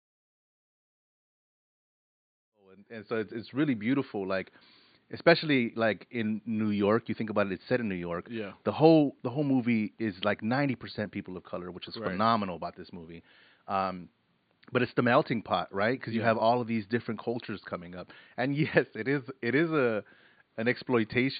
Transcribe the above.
got that dude's got soul, right? Yeah. Like he got too much soul, and and so it's it's really beautiful. Like especially like in New York, you think about it. It's set in New York. Yeah. The whole the whole movie is like ninety percent people of color, which is right. phenomenal about this movie. Um, but it's the melting pot, right? Because you have all of these different cultures coming up, and yes, it is it is a an exploitation